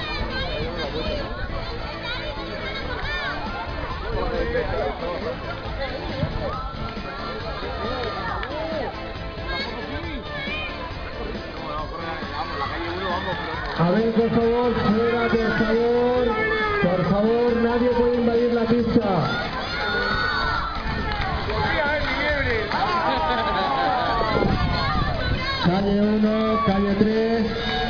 A ver, por favor, fuera, por favor. Por favor, nadie puede invadir la pista. Calle 1, calle 3,